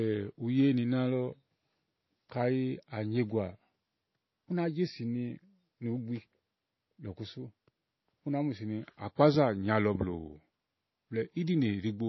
ùye nìna lɔ kayi à nyegùà, ú nàá jesì ni ùú gbi lɔ̀ku sú. ú nàá mu jèsì ní àkpázà nyàa lɔ blù blɛ̀ɛ íɖìnè ɖìigbo,